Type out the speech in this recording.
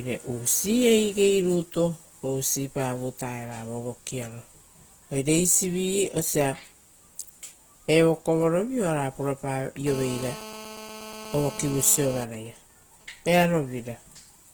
Oire usiiei igei rutu, usipa vuta eva vo vokiaro, oire eisivi osia evokovorovi oara purapaioveira ovokivu siovaraia.